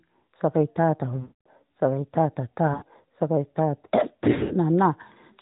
soka itaar ta unvaa soka itaar ta untaar soka itaar ta unaa